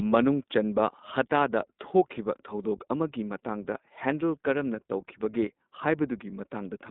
ꯃꯅꯨꯡ ꯆꯟꯕ ꯍꯠꯇꯥꯗ ꯊꯣꯛꯈꯤꯕ ꯊꯧꯗꯣꯛ ꯑꯃꯒꯤ ꯃꯇꯥꯡꯗ ꯍꯦꯟꯗꯜ ꯀꯔꯝꯅ ꯇꯧꯈꯤꯕꯒꯦ ꯍꯥꯏꯕꯗꯨꯒꯤ ꯃꯇꯥꯡꯗ